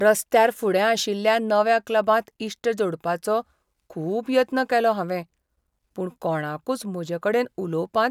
रस्त्यार फुडें आशिल्ल्या नव्या क्लबांत इश्ट जोडपाचो खूब यत्न केलो हांवें, पूण कोणाकूच म्हजेकडेन उलोवपांत